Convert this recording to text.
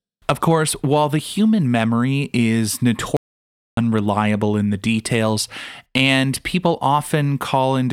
Of course, while the human memory is notoriously unreliable in the details, and people often call into